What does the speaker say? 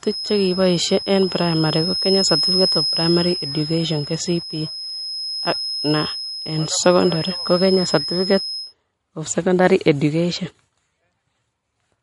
chekiboisie eng primary ko Kenya Certificate of Primary Education (KCPE) na eng secondary ko Kenya Certificate of Secondary Education (KCSE)